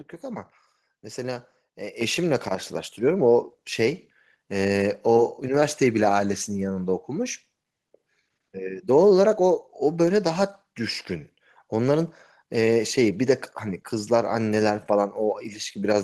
yok ama mesela e, eşimle karşılaştırıyorum. O şey e, o üniversiteyi bile ailesinin yanında okumuş. E, doğal olarak o o böyle daha düşkün. Onların e, şeyi bir de k- hani kızlar anneler falan o ilişki biraz